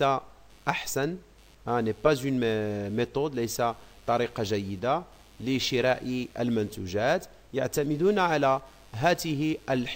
أحسن n'est pas une méthode ليس طريقة جيدة لشراء المنتوجات يعتمدون على هذه